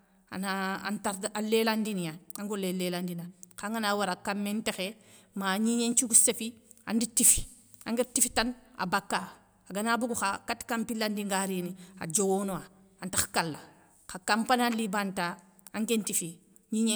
ana ane tarde ane lélandina, an ngolé lélandina. Kha angana wara kamé ntékhé ma gnigné nthiou ga séfi andi tiffi, angari tiffi tane abaka, agana boogou kha kati kampilandi nga rini adiowona, antakh kala. Kha kampana li bane ta, anké tifi, gnigné